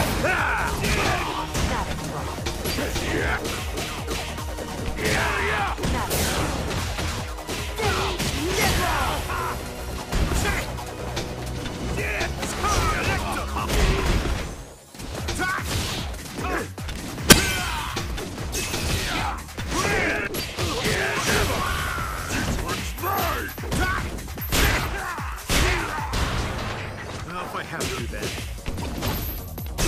Yeah. Yeah. Yeah. You can